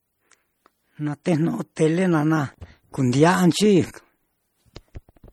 Natejno tele naá na kude'yanchi.